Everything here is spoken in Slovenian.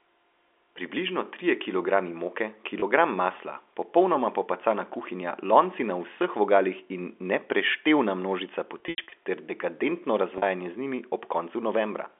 Približno trije kilogrami moke, kilogram masla, popolnoma popacana kuhinja, lonci na vseh vogalih in nepreštevna množica potičk ter dekadentno razvajanje z njimi ob koncu novembra.